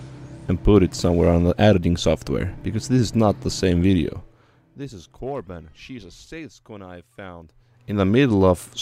and put it somewhere on the editing software, because this is not the same video. This is She she's a Seithkona I found in the middle of